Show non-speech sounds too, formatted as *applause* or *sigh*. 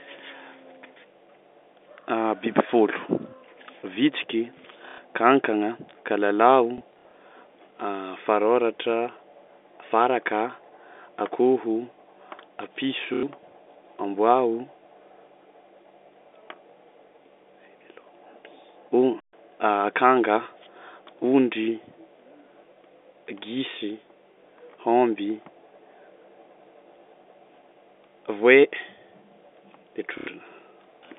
*noise* *hesitation* Biby fôlo: vitsiky; kankagna; kalalao; *hesitation* faraoratra; faraka; akôho; a piso; amboà o; *noise* ouh a *hesitation* akanga; ondry; gisy; haômby; voay; de trondrona.